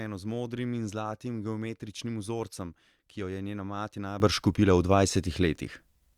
z modrim in zlatim geometričnim vzorcem, ki jo je njena mati najbrž kupila v dvajsetih letih.